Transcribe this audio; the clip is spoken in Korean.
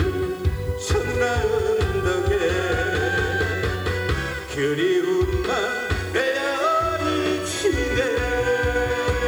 천나은 덕에 그리움만